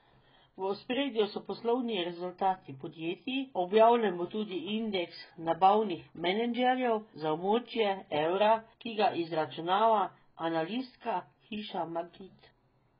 V ospredju so poslovni rezultati podjetij, objavljen bo tudi indeks nabavnih menedžerjev za območje evra, ki ga izračunava analitska hiša Markit.